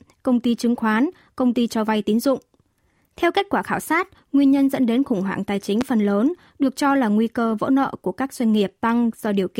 công ty chứng khoán, công ty cho vay tín dụng, theo kết quả khảo sát, nguyên nhân dẫn đến khủng hoảng tài chính phần lớn được cho là nguy cơ vỡ nợ của các doanh nghiệp tăng do điều kiện